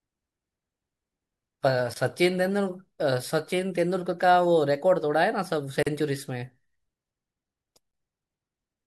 प- सचिन तेंदुलकर अ, सचिन तेंदुलकर का वो रिकॉर्ड तोड़ा है ना सब सेंचुरीज में